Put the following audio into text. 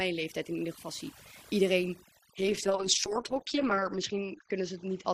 mijn leeftijd in ieder geval zie. Iedereen heeft wel een soort hokje, maar misschien kunnen ze het niet